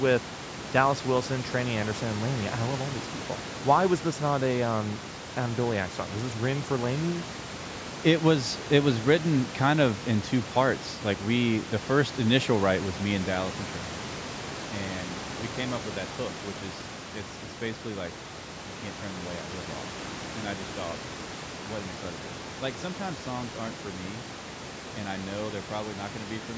with Dallas Wilson, Trannie Anderson, and Lainey. I love all these people. Why was this not a um um, Doleac song? Was this written for Lainey? It was it was written kind of in two parts. Like we the first initial write was me and Dallas and Trannie, and we came up with that hook, which is it's it's basically like I can't turn the way I live off. And I just thought, what an incredible like sometimes songs aren't for me, and I know they're probably not going to be for